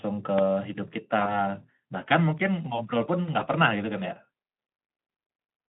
ke hidup kita bahkan mungkin ngobrol pun nggak pernah gitu kan ya